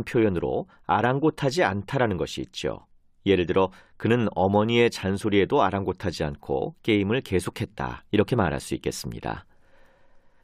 표현으로 아랑곳하지 않다라는 것이 있죠. 예를 들어 그는 어머니의 잔소리에도 아랑곳하지 않고 게임을 계속했다 이렇게 말할 수 있겠습니다.